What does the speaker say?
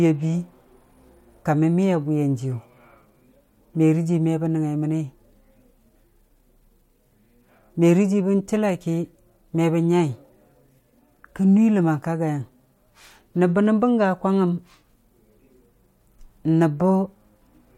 jiiya bii, ka məmmiya bwiyan jiiyu, me rə jii me bə nəngngai məni, me rə jii bən chəllai ki me bən nyai, kən nuii ləmmang ka gaigəng. Nəb bə nən bəngga kwangngəm n'nəb bə